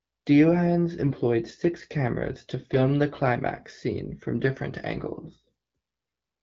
Deohans employed six cameras to film the climax scene from different angles.